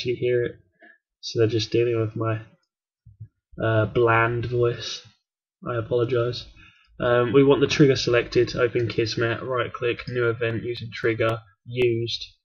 actually hear it So they're just dealing with my uh, bland voice. I apologise. Um, we want the trigger selected, open Kismet, right click, new event, using trigger, used.